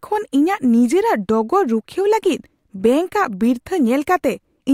ᱠᱷᱚᱱ ᱤᱧᱟᱹᱜ ᱱᱤᱡᱮᱨᱟᱜ ᱰᱚᱜᱚᱨ ᱨᱩᱠᱷᱤᱭᱟᱹᱣ ᱞᱟᱹᱜᱤᱫ ᱵᱮᱝᱠ ᱟᱜ ᱵᱤᱨᱛᱷᱟᱹ ᱧᱮᱞ ᱠᱟᱛᱮ